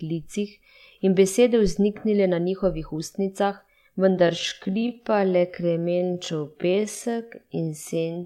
licih in besede vzniknile na njihovih ustnicah, vendar škripa le kremenčev pesek in